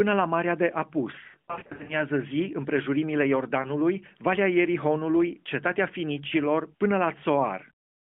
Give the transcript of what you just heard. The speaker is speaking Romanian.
până la Marea de Apus, partea de miază zi, împrejurimile Iordanului, Valea Ierihonului, cetatea Finicilor, până la Țoar.